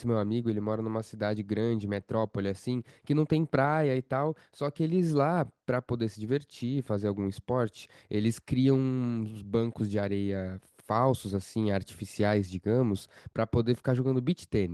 meu amigo, ele mora numa cidade grande, metrópole assim, que não tem praia e tal, só que eles lá, pra poder se divertir, fazer algum esporte, eles criam uns bancos de areia falsos assim, artificiais, digamos, pra poder ficar jogando beach tênis.